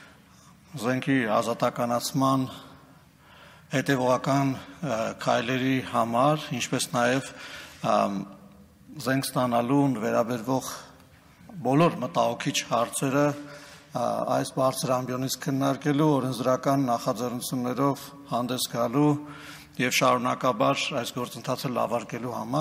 զենքի ազատականացման հետևողական քայլերի համար, ինչպես նաև զենք ստանալուն վերաբերվող բոլոր մտահոգիչ հարցերը այս բարձր ամբիոնից քննարկելու օրենսդրական նախաձեռնություններով հանդես գալու եւ շարունակաբար այս գործընթացը լավարկելու